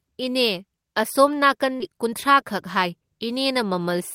ꯏꯅꯦ ꯑꯁꯣꯝ ꯅꯥꯀꯟꯗꯗꯤ ꯀꯨꯟꯊ꯭ꯔꯥꯈꯛ ꯍꯥꯏ, ꯏꯅꯦꯅ ꯃꯃꯜꯁꯤ